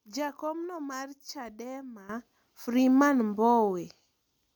Jakomno mar Chadema, Freeman Mbowe